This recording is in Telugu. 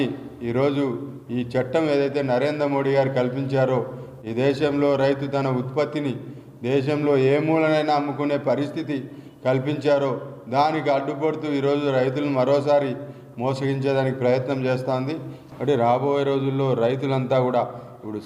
ఈరోజు ఈ చట్టం ఏదైతే నరేంద్ర మోడీ గారు కల్పించారో ఈ దేశంలో రైతు తన ఉత్పత్తిని దేశంలో ఏ మూలనైనా అమ్ముకునే పరిస్థితి కల్పించారో దానికి అడ్డుపడుతూ ఈరోజు రైతులను మరోసారి మోసగించేదానికి ప్రయత్నం చేస్తుంది అంటే రాబోయే రోజుల్లో రైతులంతా కూడా ఇప్పుడు